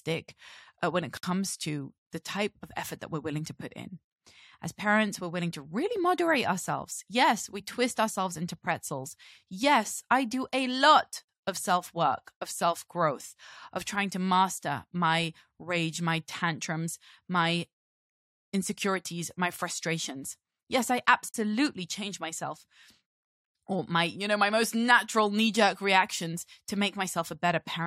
stick uh, when it comes to the type of effort that we're willing to put in. As parents, we're willing to really moderate ourselves. Yes, we twist ourselves into pretzels. Yes, I do a lot of self work, of self growth, of trying to master my rage, my tantrums, my insecurities, my frustrations. Yes, I absolutely change myself or my, you know, my most natural knee jerk reactions to make myself a better parent